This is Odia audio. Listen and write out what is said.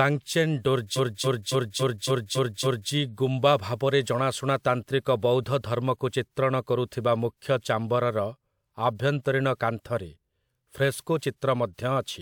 ସାଙ୍ଗ୍‌ଚେନ୍ ଡୋର୍ଜୀ ଗୁମ୍ବା ଭାବରେ ଜଣାଶୁଣା ତାନ୍ତ୍ରିକ ବୌଦ୍ଧ ଧର୍ମକୁ ଚିତ୍ରଣ କରୁଥିବା ମୁଖ୍ୟ ଚାମ୍ବରର ଆଭ୍ୟନ୍ତରୀଣ କାନ୍ଥରେ ଫ୍ରେସ୍କୋ ଚିତ୍ର ମଧ୍ୟ ଅଛି